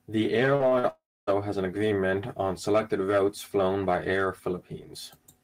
The airline also has an agreement on selected routes flown by Air Philippines.